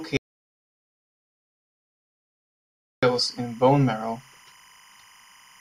located cells in bone marrow.